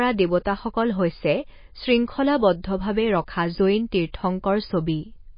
দেৱতাসকল হৈছে শৃংখলাবদ্ধভাৱে ৰখা জৈন তীৰ্থংকৰ ছবি।